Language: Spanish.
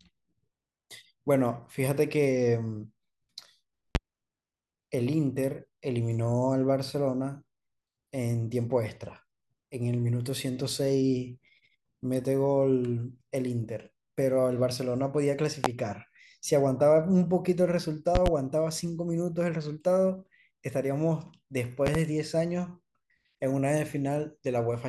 Bueno, fíjate que mm, el Inter eliminó al Barcelona en tiempo extra. En el minuto 106 mete gol el Inter, pero el Barcelona podía clasificar. Si aguantaba un poquito el resultado, aguantaba cinco minutos el resultado, estaríamos después de 10 años en una de final de la UEFA